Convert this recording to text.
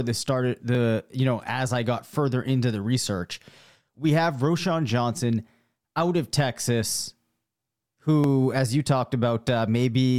this started the you know as I got further into the research we have Roschon Johnson out of Texas who as you talked about uh, maybe